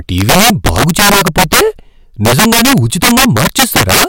టీవీని బాగుచేయలేకపోతే నిజంగానే ఉచితంగా మార్చిస్తారా?